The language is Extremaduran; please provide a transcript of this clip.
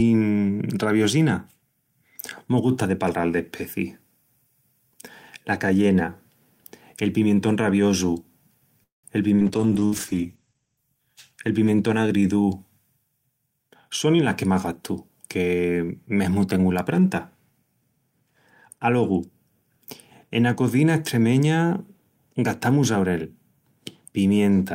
assín raviosina, mos gusta de palral d'especiis. La cayena, el pimientón raviosu, el pimientón duci, el pimientón agridú, sonin las que más gastu, que mesmu tengu la pranta. Alogu ena cozina estremeña gastamus aurel, pimienta,